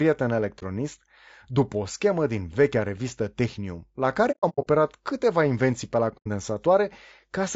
prieten electronist, după o schemă din vechea revistă Technium, la care eu am operat câteva invenții pe la condensatoare ca să